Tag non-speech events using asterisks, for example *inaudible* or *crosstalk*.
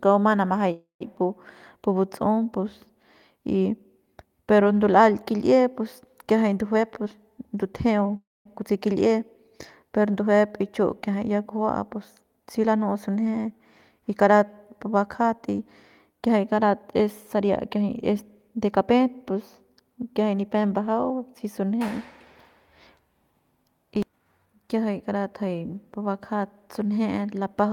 kua bumang namajay pu buts'un pus y pero ndul'aik kil'ie pus kiajay ndujuep pus ndutejeu kutsi kil'ie per ndujuep y chiu kiajay ya kujua pus si lanu'u sunje y karat pu bakja y kiajay karat es saria es kiajay es de kapet pus kiajay nipep mbajau si sunje *noise* y kiajay karat jay pu bakjat sunjet lapajau